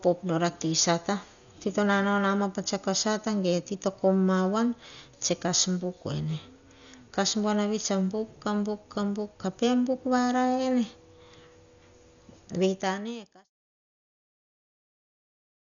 opop noi ati sata. Ti to nanau nama patsiako asata ge ati to kom ma voan tse ka bukuene. Kas buanivi tsa kes buk, ka buk, ka buk, kan pe buk varaene. Vei tane kas va upas a tsubaga va upas.